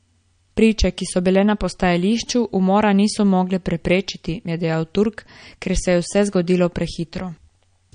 Priče, ki so bile na postajališču, umora niso mogle preprečiti, je dejal Turk, ker se je vse zgodilo prehitro.